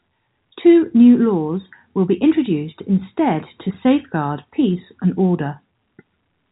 Two new laws will be introduced instead to safeguard peace and order.